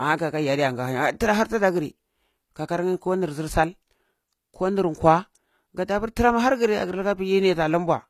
ah kaka yikam ya piya kwa ni ah kaka yarde ya ga hanyi aah tira kwa tada gri kakarnye ko nir zir sal, ko nir nkwa, gata hapur trama ahar giri agri lika pi yata lumba